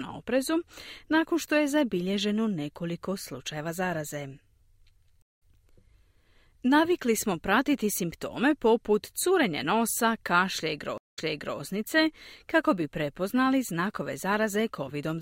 na oprezu, nakon što je zabilježeno nekoliko slučajeva zaraze. Navikli smo pratiti simptome poput curenja nosa, kašlje i groznice kako bi prepoznali znakove zaraze